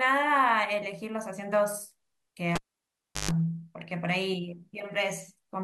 nada elegir los asientos que a gustan, porque por ahí siempre es